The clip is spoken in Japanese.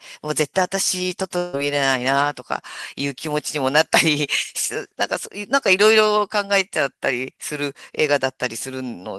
もう絶対私、トト見れないな、とかいう気持ちにもなったり、し なんかそ、なんかいろいろ考えちゃったりする映画だったりするの、